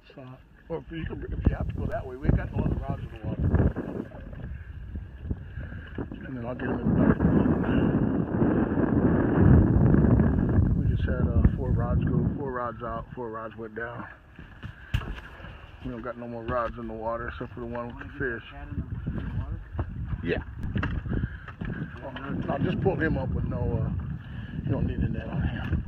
sock. Or if you, can, if you have to go that way, we've got lot of rods in the water. And then I'll get him in back. We just had uh, four rods go, four rods out, four rods went down. We don't got no more rods in the water except for the one with the fish. Yeah. I'll just pull him up with no, uh, you don't need a net on him.